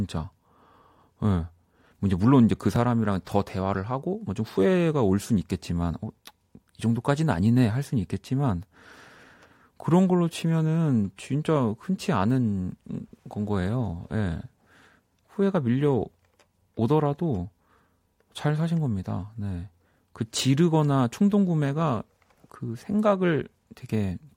진짜. 예. 네. 뭐 이제 물론 이제 그 사람이랑 더 대화를 하고 뭐 좀 후회가 올 수는 있겠지만 어, 이 정도까지는 아니네 할 수는 있겠지만 그런 걸로 치면은 진짜 흔치 않은 건 거예요. 예. 후회가 밀려 오더라도 잘 사신 겁니다. 네. 그 지르거나 충동 구매가 그 생각을 되게